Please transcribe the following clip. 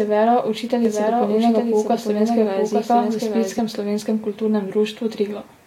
je Vera učiteljica dopolnilnega pouka slovenskega jezika v splitskem Slovenskem kulturnem društvu Triglav.